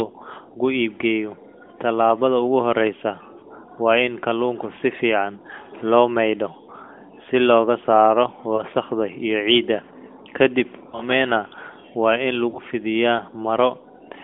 loogu iib geeyo, tallaabada ugu horreysa waa in kalluunka si fiican loo maydho si looga saaro wasakhda iyo ciidda. Kadib, omena waa in lagu fidiyaa maro